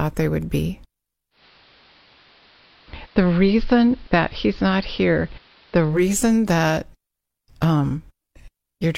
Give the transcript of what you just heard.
they would be. The reason that he's not here, the reason that um, you're